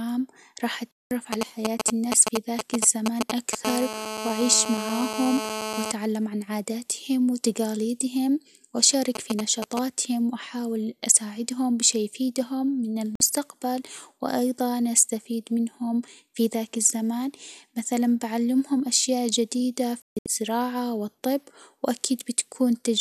عام راح أتعرف على حياة الناس في ذاك الزمان أكثر، وأعيش معاهم، وأتعلم عن عاداتهم وتجاليدهم، وأشارك في نشاطاتهم، وأحاول أساعدهم بشي يفيدهم من المستقبل، وأيضاً أستفيد منهم في ذاك الزمان مثلاً بعلمهم أشياء جديدة في الزراعة والطب، وأكيد بتكون